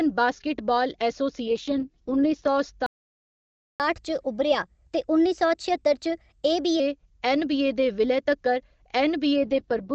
basketball Association, उन्नी सौ सताठ च उब्भरेआ ते उन्नी सौ छअत्तर च एबीए ऐन्नबीए दे विलय तक्कर ऐन्नबीए दे प्रभुत्व गी